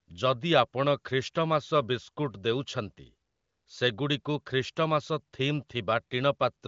ଯଦି ଆପଣ Christmas biscuit ଦେଉଛନ୍ତି, ସେଗୁଡ଼ିକୁ ଖ୍ରୀଷ୍ଟମାସ ଥିମ୍ ଥିବା ଟିଣପାତ୍ରରେ